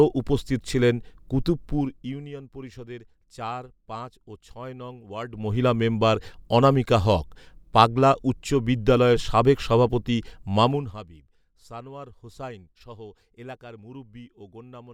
উপস্থিত ছিলেন কুতুবপুর ইউনিয়ন পরিষদের চার, পাঁচ ও ছয় নং ওয়ার্ড মহিলা মেম্বার অনামিকা হক, পাগলা উচ্চ বিদ্যালয়ের সাবেক সভাপতি মামুন হাবিব, সানোয়ার হোসাইন সহ এলাকার মুরুব্বি ও গণ্যমান্য